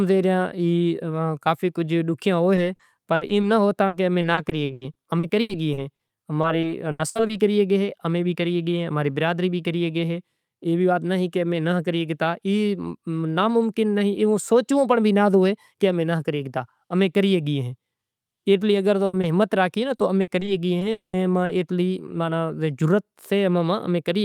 زکو ریا اے ڈوکھیا سے پر ایوی وات نائیں ایوا سوچنڑو بھی نہیں کہ اتلی جرئت سے